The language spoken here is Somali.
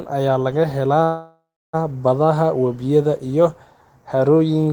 ayaa laga helaa badaha, webiyada iyo harooyinka